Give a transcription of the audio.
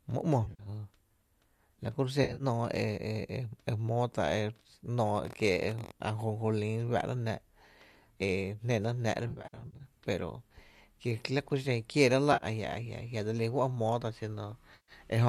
my ‘mo lajy la kuro’ xen nóoó e e e ejmóó tá nóoó ekiee’ ajonjolí fáá’rá’ jnáá e jné náá’ jnáá’ e re fáá’ra jö nɇ, ki la ku xen kieerá’ la, a jia’. Ajia’ dse lí fó’ jmóo tá’ ejö